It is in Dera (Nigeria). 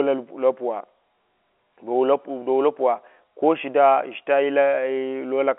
lapuwa bowu la la puwa kowa shi tayi lo